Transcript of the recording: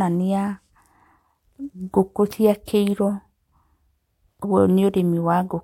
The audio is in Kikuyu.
ironania ngũkũ ciakĩirwo, koguo nĩ ũrĩmi wa